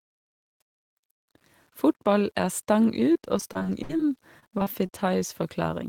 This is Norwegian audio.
Fotball er stang ut og stang inn, var Fetais forklaring.